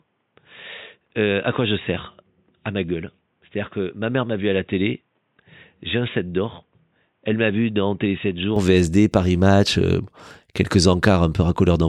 Euh, à quoi je sers À ma gueule. C'est-à-dire que ma mère m'a vu à la télé, j'ai un set d'or. Elle m'a vu dans Télé 7 jours, VSD, Paris Match quelques encarts un peu racoleurs dans